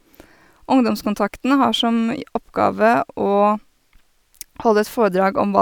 Ungdomskontakten har som j oppgave å holde et foredrag om hva